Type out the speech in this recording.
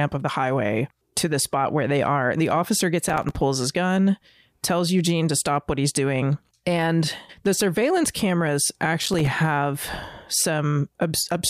ramp of the highway to the spot where they are. The officer gets out and pulls his gun, tells Eugene to stop what he's doing. And the surveillance cameras actually have some ob-